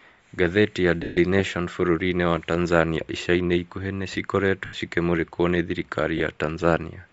Ngathĩti ya Daily Nation bũrũri-inĩ wa Tanzanĩa ica-inĩ ikuhĩ nĩcĩkoretwo cikĩmũrĩkwo nĩ thirikari ya tanzania